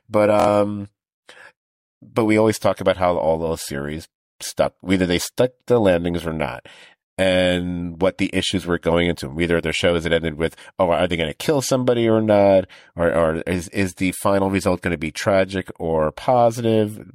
but um, but we always talk about how all those series stuck, whether they stuck the landings or not and what the issues were going into. Either their shows that ended with, oh, are they going to kill somebody or not? Or, or is, is the final result going to be tragic or positive?